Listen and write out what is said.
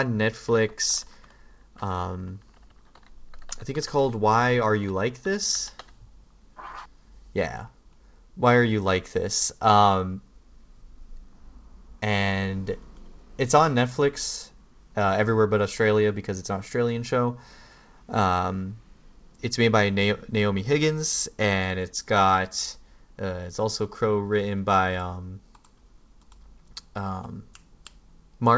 on Netflix. Um, I think it's called Why Are You Like This? Yeah. Why Are You Like This? Um, and it's on Netflix uh, everywhere but Australia because it's an Australian show. Um, it's made by Na- Naomi Higgins and it's got. Uh, it's also crow written by um, um,